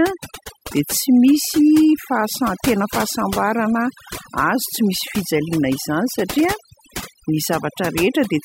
a de tsy misy fahasa- tena fahasambarana azo tsy misy fijaliana izany satria ny zavatra rehetra de